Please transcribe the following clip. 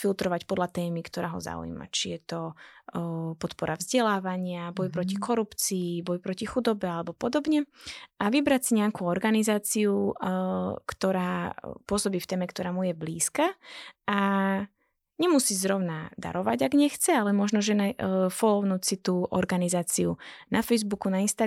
odfiltrovať podľa témy, ktorá ho zaujíma. Či je to o, podpora vzdelávania, boj mm-hmm. proti korupcii, boj proti chudobe alebo podobne. A vybrať si nejakú organizáciu, o, ktorá pôsobí v téme, ktorá mu je blízka. A Nemusí zrovna darovať, ak nechce, ale možno, že na, e, follownúť si tú organizáciu na Facebooku, na